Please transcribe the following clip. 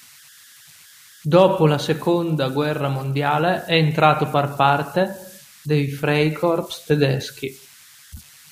Dopo la seconda guerra mondiale è entrato a far parte dei Freikorps tedeschi.